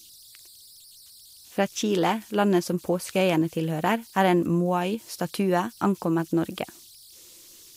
Fra Chile, landet som Påskeøyene tilhører, er en Moai statue ankommet Norge.